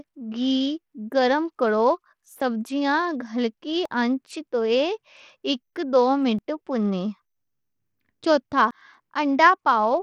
گھی گرم کرو۔ ہلکی آنچ تے اک، دو منٹ۔ چوٹھا، انڈا پاؤ۔